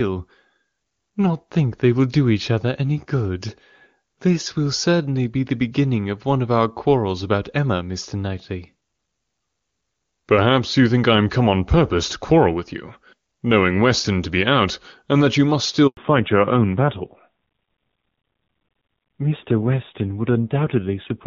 feel! Not think they will do each other any good. This will certainly be the beginning of one of our quarrels about Emma, Mr. Knightley. Perhaps you think I am come on purpose to quarrel with you, knowing Weston to be out, and that you must still fight your own battle. Mr. Weston would undoubtedly support